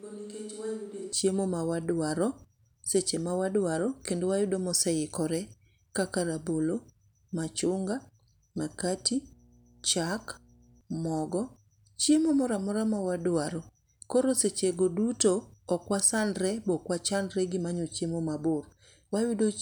nikech wayude chiemo ma wadwaro seche mawadwaro, kendo wayudo moseikore kaka rabolo, machunga, mkati, chak mogo chiemo mora mora mawadwaro. Koro seche go duto, ok wasandre be ok wachandre gi manyo chiemo mabor. Wayudo